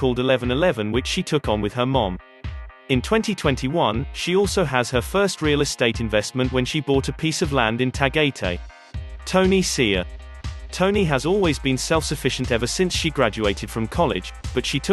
called 1111 which she took on with her mom. In 2021, she also has her first real estate investment when she bought a piece of land in Tagaytay. Tony Sear. Tony has always been self-sufficient ever since she graduated from college, but she took